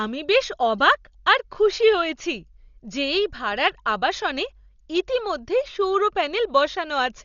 আমি বেশ অবাক আর খুশি হয়েছি যে এই ভাড়ার আবাসনে ইতিমধ্যেই সৌর প্যানেল বসানো আছে।